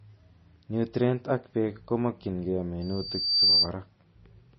Nutrient ak beek komokyinke minuutik chebo barak